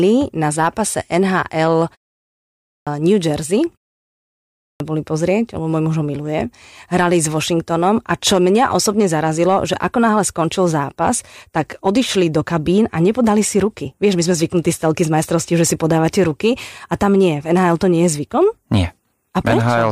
na zápase NHL New Jersey sa boli pozrieť, lebo môj muž ho miluje. Hrali s Washingtonom a čo mňa osobne zarazilo, že ako náhle skončil zápas, tak odišli do kabín a nepodali si ruky. Vieš, my sme zvyknutí z telky z majstrovstiev, že si podávate ruky a tam nie. V NHL to nie je zvykom? Nie. A prečo? NHL